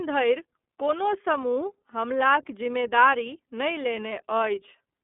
धरि कोनो समूह हमलाक जिम्मेदारी नहि लेने अछि।